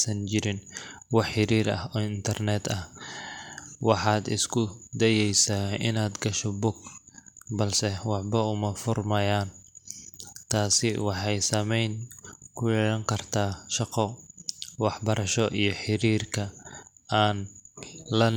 aysan jirin wax xiriir ah oo internet ah. Waxaad isku dayaysaa inaad gasho bog, balse waxba uma furmayaan. Tani waxay saameyn ku yeelan kartaa shaqo, waxbarasho iyo xiriirka aan la